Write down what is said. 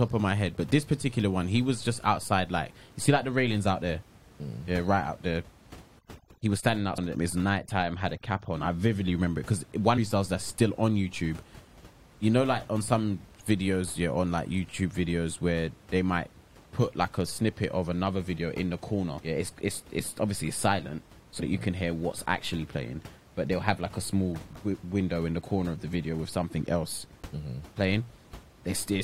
top of my head. But this particular one, he was just outside, like you see, like the railings out there, mm. yeah, right out there. He was standing outside one of them. It was nighttime, had a cap on. I vividly remember it because one freestyles that's still on YouTube, you know, like on some videos, yeah, on like YouTube videos where they might put like a snippet of another video in the corner. Yeah, it's it's it's obviously silent so that you mm. can hear what's actually playing, but they'll have like a small w- window in the corner of the video with something else mm-hmm. playing. It